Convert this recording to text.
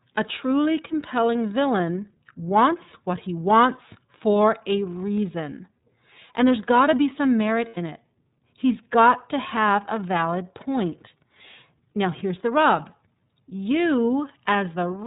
A truly compelling villain wants what he wants for a reason. And there's got to be some merit in it. He's got to have a valid point. Now, here's the rub you, as the